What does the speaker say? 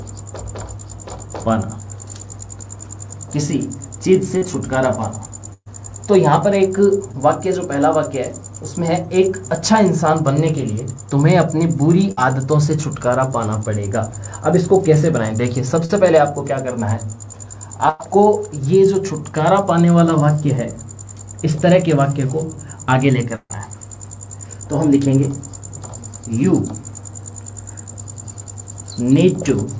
पाना किसी चीज से छुटकारा पाना तो यहाँ पर एक वाक्य जो पहला वाक्य है उसमें है एक अच्छा इंसान बनने के लिए तुम्हें अपनी बुरी आदतों से छुटकारा पाना पड़ेगा अब इसको कैसे बनाएं देखिए सबसे पहले आपको क्या करना है आपको ये जो छुटकारा पाने वाला वाक्य है इस तरह के वाक्य को आगे लेकर आना है तो हम लिखेंगे यू नीड टू